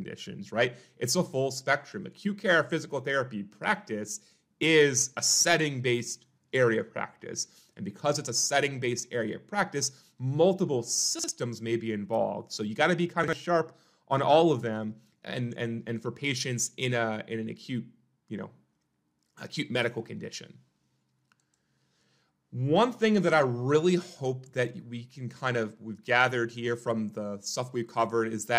conditions, right? It's a full spectrum. Acute care physical therapy practice is a setting based area of practice. And because it's a setting based area of practice, multiple systems may be involved. So you got to be kind of sharp on all of them. And, and, and for patients in, a, in an acute, you know, acute medical condition. One thing that I really hope that we can kind of, we've gathered here from the stuff we've covered is